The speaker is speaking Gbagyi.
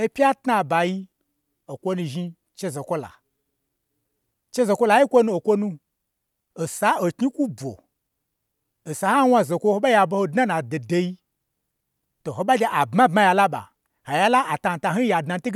Opya tnabayi okwonu zhni chezokwo la, che zokwolaeo yi n kwo nu, okwonu osa n danyi kwu bwo osa n ha wna zokwo ho ɓa gye aba ho dna n na dodo yi, to ho ɓa gye abma bma ya la ɓa, ha gye ala a tantan yi ya dna n twu